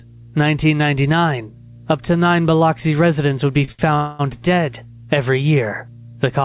1999, up to nine Biloxi residents would be found dead every year, the cause